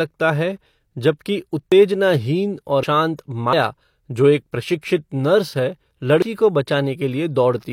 लगता है, जबकि उत्तेजनाहीन और शांत माया, जो एक प्रशिक्षित नर्स है, लड़की को बचाने के लिए दौड़ती